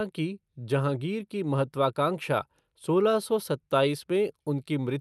हालाँकि, जहाँगीर की महत्वाकांक्षा सोलह सौ सत्ताईस में उनकी मृत्यु